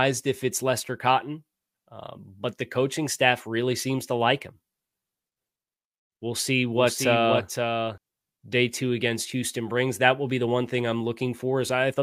if it's Lester Cotton, um, but the coaching staff really seems to like him. We'll see what uh, day two against Houston brings. That will be the one thing I'm looking for. Is I thought